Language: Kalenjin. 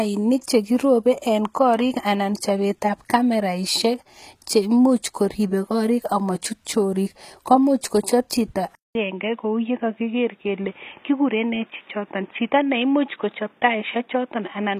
wainik chekirobe en korik anan chobetab cameraishek cheimuch koribe korik amachut chorik ko imuch kochop chito akenge kou yekokiker kelee kikuren nee chichoton, chito neimuch kochob taishe choton anan